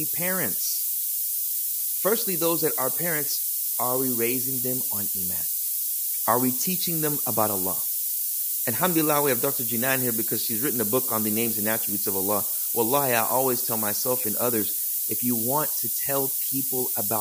parents Firstly, those that are parents, are we raising them on Iman? Are we teaching them about Allah? And alhamdulillah, we have Dr. Jinan here because she's written a book on the names and attributes of Allah. Wallahi, I always tell myself and others if you want to tell people about